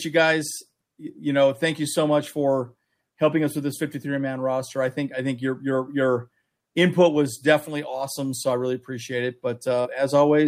you guys. You know, thank you so much for helping us with this 53 man roster. I think I think your your your input was definitely awesome, so I really appreciate it. But uh, as always,